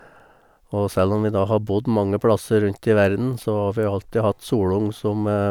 Og selv om vi da har bodd mange plasser rundt i verden, så har vi alltid hatt solung som